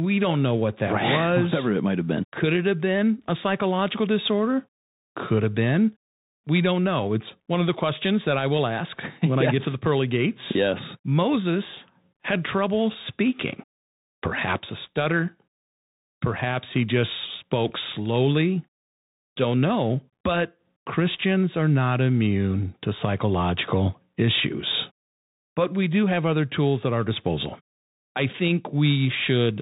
We don't know what that right. was. Whatever it might have been. Could it have been a psychological disorder? Could have been. We don't know. It's one of the questions that I will ask when yes. I get to the pearly gates. Yes. Moses had trouble speaking, perhaps a stutter, Perhaps he just spoke slowly. Don't know. But Christians are not immune to psychological issues. But we do have other tools at our disposal. I think we should